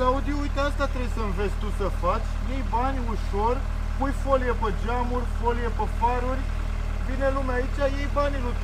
Claudiu, uite asta trebuie să înveți tu să faci. Iei bani ușor, pui folie pe geamuri, folie pe faruri, vine lumea aici, iei banii lui